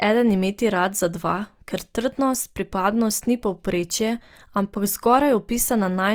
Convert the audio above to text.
eden imeti rad za dva, ker trdnost, pripadnost ni povprečje, ampak zgoraj opisana